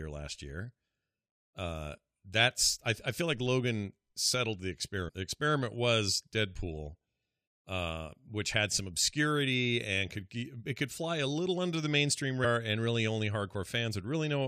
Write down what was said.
last year, uh, that's I, I feel like Logan settled the experiment. The experiment was Deadpool, uh, which had some obscurity and could it could fly a little under the mainstream radar, and really only hardcore fans would really know what